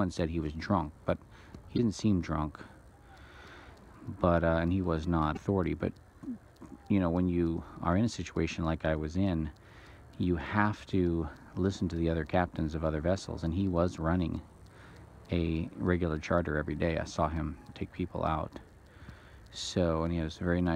said he was drunk, but he didn't seem drunk, but uh, and he was not authority. But you know, when you are in a situation like I was in, you have to listen to the other captains of other vessels, and he was running a regular charter every day. I saw him take people out. So, and he has a very